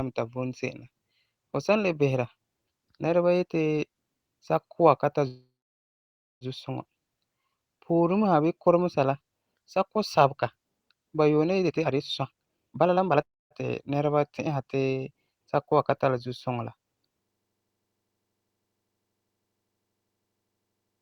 n tari vom se'em la. Fu san le bisera, nɛreba yeti sakua ka tari zusuŋɔ, pooren sa bii kuremi sa la, saku-sabelega, ba yuum ni yeti a de la sɔa bala la n bala ti nɛreba ti'isera ti sakua ka tari zusuŋɔ la.